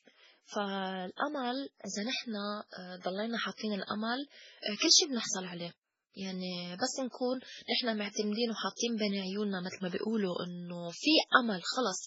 فا الأمل إذا نحن ضلّينا حاطّين الأمل كل شي منحصل عليه يعني بس نكون نحن معتمدين وحاطّين بين عيونّا متل ما بي قوله إنّو في أمل خلص